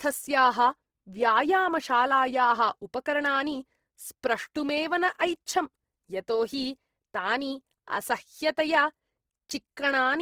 व्यायामशालायाः उपकरणानि स्प्रष्टुमेव न ऐच्छम्, यतो हि तानि असह्यतया चिक्कणानि